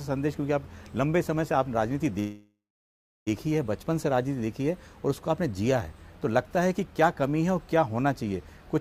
संदेश क्योंकि आप लंबे समय से आप राजनीति देखी है बचपन से राजनीति देखी है और उसको आपने जिया है तो लगता है कि क्या कमी है और क्या होना चाहिए कुछ